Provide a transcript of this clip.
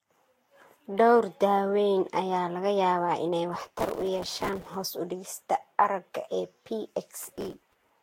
Dhowr daawayn ayaa laga yaabaa inay waxtar u yeeshaan hoos u dhigista aragga ee PXE.